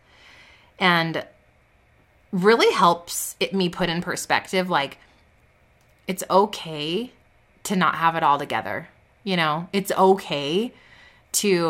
And really helps it me put in perspective like, it's okay to not have it all together. You know, it's okay to